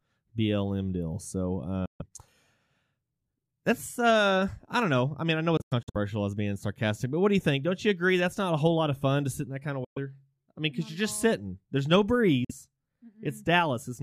BLM deal. So, um, that's uh I don't know. I mean, I know it's controversial as being sarcastic, but what do you think? Don't you agree that's not a whole lot of fun to sit in that kind of weather? I mean, because you're just sitting. There's no breeze. mm It's Dallas. It's